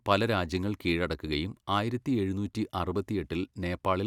പല രാജ്യങ്ങളൾ കീഴടക്കുകയും ആയിരത്തിയെഴുന്നൂറ്റി അറുപത്തിയെട്ടിലൽ നേപ്പാളിൽ